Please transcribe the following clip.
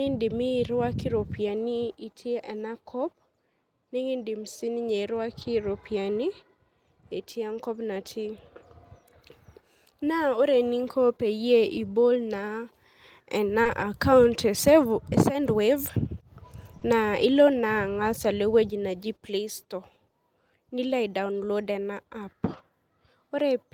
nindimi iyie airriwaki iropiani itii enakop nikindim sininye airriwaki iropiani etii enkop natii naa ore eninko peyie ibol naa ena account e sendwave naa ilo naa ang'as alo ewueji neji playstore nilo ae download ena ppa ore